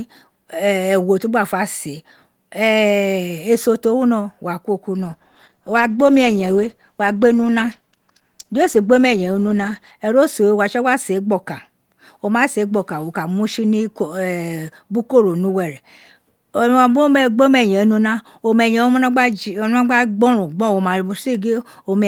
ewo ti wo gba fa see eso to wino wa ko kuri ino wo wa gbe omi eyen we, wa gbe ni una di we sin gbe omi ejen wo ni una, eroso we wo wa tsogua see gbokan, wo ma see gbokan, mo ka mutsi ni bukoro ni uwere wo gbe omieyen we ni una, omi eyen we ma wino gba ji gboron gboron wo ma feel gin omi